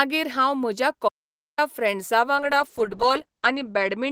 मागीर हांव म्हज्या फ्रॅंडसा वांगडा फुटबॉल आनी बॅडमिंटन